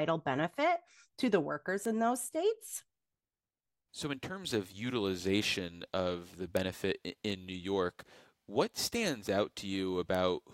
vital benefit to the workers in those states. So, in terms of utilization of the benefit in New York, what stands out to you about